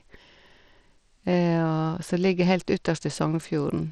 Ja, som ligger heilt ytterst i Sognefjorden.